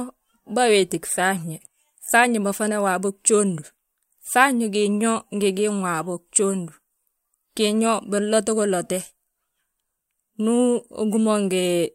bâwéeti fŧafñe, gŧafñi ma fana waabo gjóondu. Gŧafñe giin yo ngi gii waabo, gjóodu, gin yo binlotigi lote. Ndu ugí mo ngi